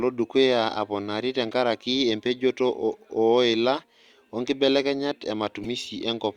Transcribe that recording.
dukuya aponari tenkaraki empejoto oo ila onkibelekenyat ematumisi enkop.